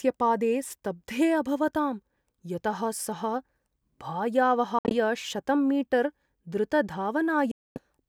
पादे स्तब्धे अभवताम्, यतः सः भायावहाय शतं मीटर् द्रुतधावनाय